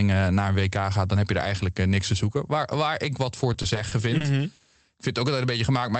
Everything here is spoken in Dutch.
eh, naar een WK gaat, dan heb je er eigenlijk eh, niks te zoeken. Waar, waar ik wat voor te zeggen vind. Mhm. Ik vind het ook altijd een beetje gemaakt, maar